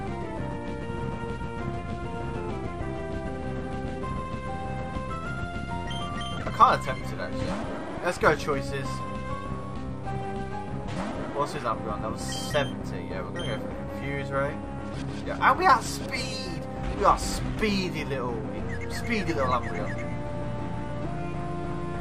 can't attempt it actually. Let's go choices. What's his Umbreon? That was 70. Yeah, we're gonna go for confuse, right? Yeah, and we are speed! We are speedy little speedy little Lambria.